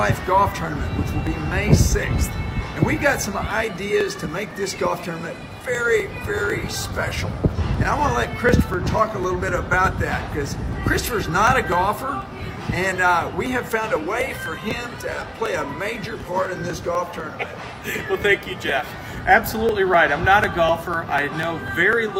Life golf tournament, which will be May 6th. And we have got some ideas to make this golf tournament very, very special. And I want to let Christopher talk a little bit about that because Christopher's not a golfer, and uh, we have found a way for him to play a major part in this golf tournament. well, thank you, Jeff. Absolutely right. I'm not a golfer. I know very